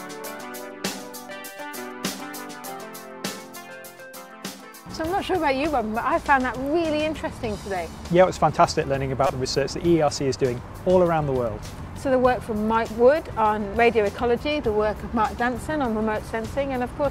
So I'm not sure about you, Robin, but I found that really interesting today. Yeah, it was fantastic learning about the research that EERC is doing all around the world. So the work from Mike Wood on radio ecology, the work of Mark Danson on remote sensing, and of course